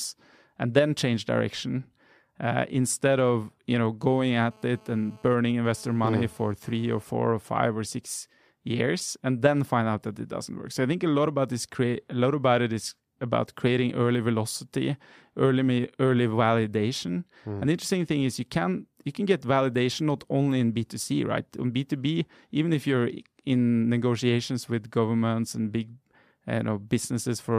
and then change direction uh, instead of you know going at it and burning investor money mm. for 3 or 4 or 5 or 6 years and then find out that it doesn't work so i think a lot about this create a lot about it is about creating early velocity early early validation mm. an interesting thing is you can you can get validation not only in B2C, right? On B2B, even if you're in negotiations with governments and big you know businesses for